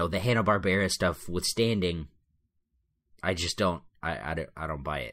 know, the Hanna Barbera stuff withstanding, I just don't. I, I don't. I don't buy it.